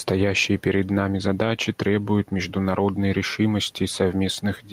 Стоящие перед нами задачи требуют международной решимости и совместных